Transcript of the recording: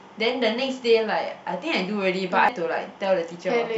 then the next day like I think I do already but I to like tell the teacher about it